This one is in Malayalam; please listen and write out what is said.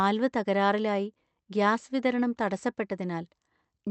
വാൽവ് തകരാറിലായി ഗ്യാസ് വിതരണം തടസ്സപ്പെട്ടതിനാൽ